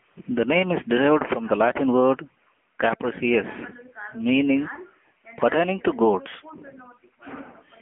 The name is derived from the Latin word "caprarius", meaning "pertaining to goats.